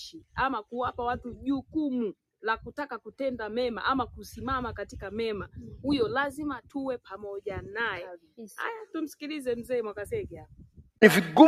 ama kuwapa watu jukumu la kutaka kutenda mema ama kusimama katika mema, huyo lazima tuwe pamoja naye. Haya, tumsikilize mzee Mwakasege hapa. Ni vigumu